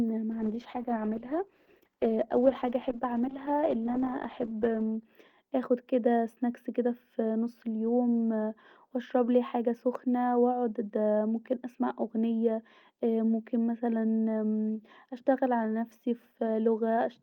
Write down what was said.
ومعنديش حاجه اعملها ااا اول حاجه احب اعملها أن احب اخد كدا سناكس كدا في نص اليوم واشربلي حاجه واقعد ممكن اسمع اغنيه ااا ممكن مثلا أشتغل علي نفسي في لغه